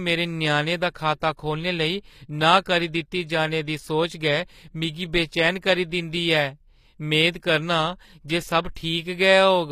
मेरे ञ्याणे दा खाता खोह्‌लने लेई नांह् करी दित्ती जाने दी सोच गै मिगी बेचैन करी दिंदी ऐ। मेद करना आं जे सब ठीक गै होग।